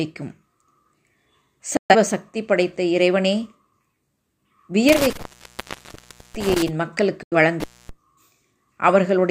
சர்வ சக்தி படைத்த இறைவனே வியர்வை என் மக்களுக்கு வழங்கு அவர்களுடைய